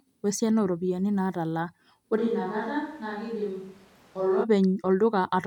wesiana oropiyiani natalaa. Ore inakata, na kidim olopeny olduka